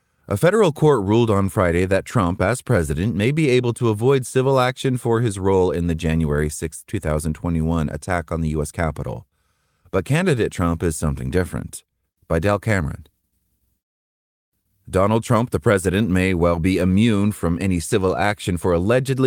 A federal court ruled on Friday that Trump, as president, may be able to avoid civil action for his role in the January 6, 2021 attack on the U.S. Capitol. But candidate Trump is something different. By Dell Cameron. Donald Trump, the president, may well be immune from any civil action for allegedly